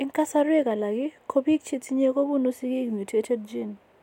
En kasarwek alak , ko biik chetinye ko bunu sigiik mutated gene